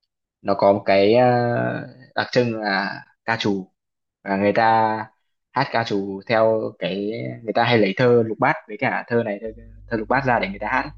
nó có một cái ờ, đặc trưng là ca trù và người ta hát ca trù theo cái người ta hay lấy thơ lục bát với cả thơ này thơ, thơ lục bát ra để người ta hát